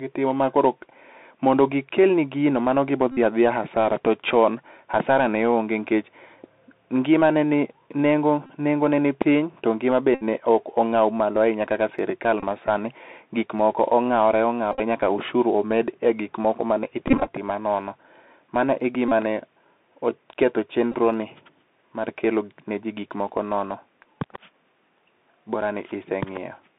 magitimo ma koro, mondo gikelni gino mano gibo dhi adhiya hasara to chon, hasara ne onge, nikech nengo ne ni piny to ngima be ne ok ong'aw malo ahinya kaka sirikal masani. Gikmoko ong'awore ong'awore nyaka ushuru omed e gikmoko mane itimo atima nono. Mano e gima ne oketho chenroni, mar kelo ne ji gik moko nono.